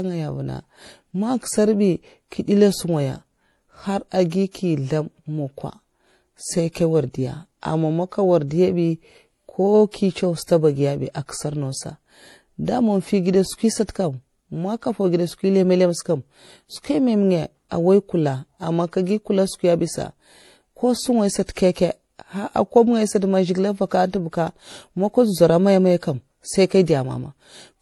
ngaya avu na man nksara bi nkè ndèla sungaya har angi nki'zlèma ko makwa sèi nkè nwar diya amam man nkè nwar ndiya bi, ko nki ncèw stad ba èh giya bi daman èhn mfi gèda skwi nsat kam man nkau mfu gèd skwi nlmmmè lèmmè's'kam skwi myè myè awai nkula aman nkè gi nkula skiw'yan bi sa nko sungaya sat nkyè nkyè a man nkwob sat man zhigilè mvaka ntè bika man nko dzow dzar maya maya nkèbi sèi nkè ndè ma ma nko